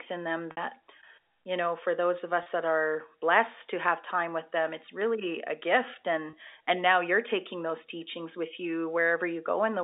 in them that, you know, for those of us that are blessed to have time with them, it's really a gift. And and now you're taking those teachings with you wherever you go in the